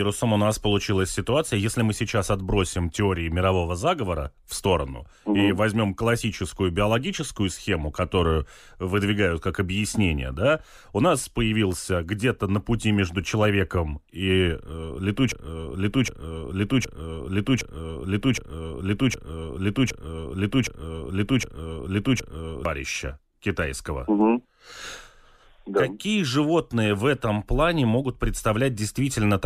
у нас получилась ситуация, если мы сейчас отбросим теории мирового заговора в сторону угу. и возьмем классическую биологическую схему, которую выдвигают как объяснение, да, у нас появился где-то на пути между человеком и э, летучей товарища китайского. Угу. Да. Какие животные в этом плане могут представлять действительно